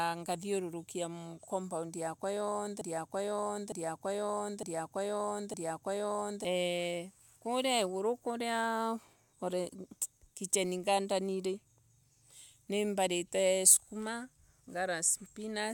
ngithiururukia kompaundi yakwa yothe Koria igori koria kichen gandenire nimbarite sukuma ngara sipinos.